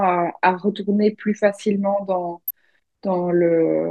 à, à retourner plus facilement dans, dans le,